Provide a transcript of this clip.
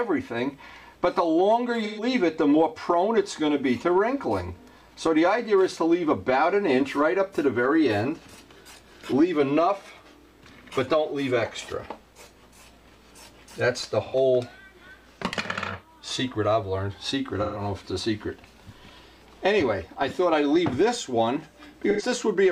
everything, but the longer you leave it, the more prone it's going to be to wrinkling. So the idea is to leave about an inch right up to the very end. Leave enough, but don't leave extra. That's the whole uh, secret I've learned. Secret, know if it's a secret. Anyway, I thought I'd leave this one because this would be a